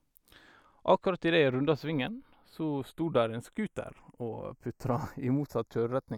Akkurat idet jeg runda svingen, så stod der en scooter og putra i motsatt kjøreretning.